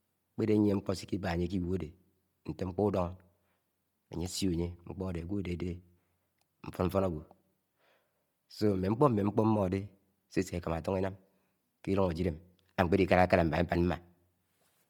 kpede anye nkṕo sé ki bá anye ke iguo ade, nte nḱpó udóho̱ áyesit anye nkpo ade ágẃọ áde áde nfon-nfo agwo. Mm̱e ṉkpo ṃṃe nkpo mmode se-sé ekámá áto̱ṉ eṉam ke llung ajid ámi amkpeli kálakálá mbábad mm̱a.